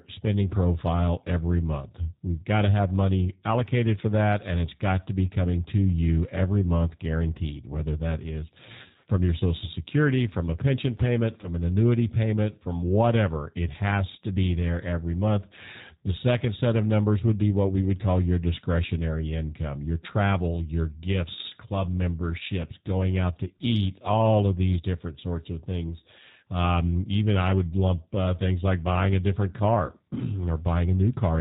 spending profile every month. We've got to have money allocated for that, and it's got to be coming to you every month guaranteed, whether that is from your Social Security, from a pension payment, from an annuity payment, from whatever. It has to be there every month. The second set of numbers would be what we would call your discretionary income, your travel, your gifts, club memberships, going out to eat, all of these different sorts of things um, even I would lump uh, things like buying a different car or buying a new car